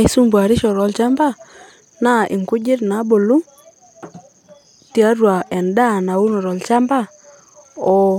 naisumbwarisho tolchamba naa inkujit naabulu tiatua endaa nauno tolchamba.